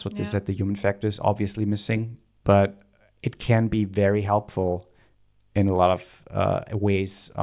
what yeah. they said. The human factor is obviously missing, but it can be very helpful in a lot of uh, ways.